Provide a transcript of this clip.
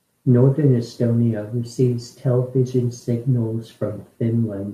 Northern Estonia receives television signals from Finland.